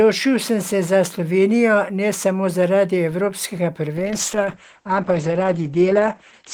Odločil sem se za Slovenijo, ne samo zaradi evropskega prvenstva, ampak zaradi dela,